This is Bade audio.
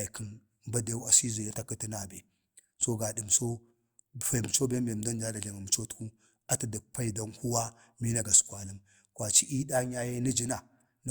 yaykən badeu a siizayu atə akəti nabe. gadan amco atu bem co əmdan daa da jlaməmcot ku atu blan huwa mina gaskwatəm. kwaci ii dan yaye nəjəra na